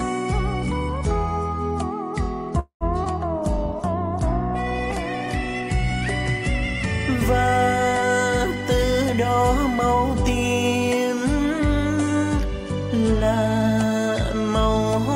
màu tím là màu